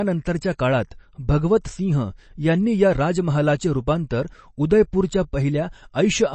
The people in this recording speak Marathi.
त्यानंतरच्या काळात भगवत सिंह यांनी या राजमहालाचे रूपांतर उदयपूरच्या पहिल्या